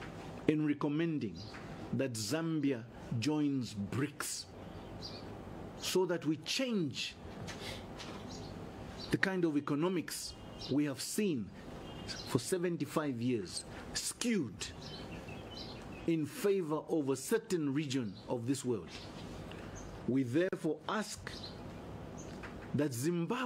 in recommending that Zambia joins BRICS so that we change the kind of economics we have seen for 75 years skewed in favor of a certain region of this world. We therefore ask that Zimbabwe